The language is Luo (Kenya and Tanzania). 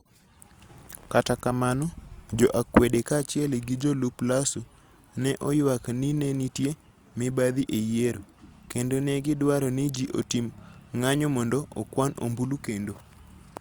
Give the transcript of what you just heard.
Kata kamano, jo akwede kaachiel gi jolup Lasso, ne oywak ni ne nitie mibadhi e yiero, kendo ne gidwaro ni ji otim ng'anyo mondo okwan ombulu kendo.